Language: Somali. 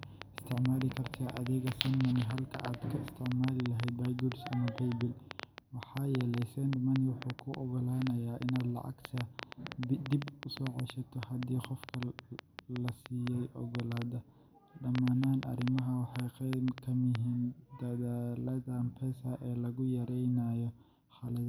isticmaali kartaa adeegga Send Money halkii aad ka isticmaali lahayd Buy Goods ama Paybill, maxaa yeelay Send Money wuxuu kuu oggolaanayaa inaad lacagta dib u soo ceshato haddii qofka la siiyay oggolaado. Dhammaan arrimahan waxay qeyb ka yihiin dadaallada M-Pesa ee lagu yareynayo khaladaadka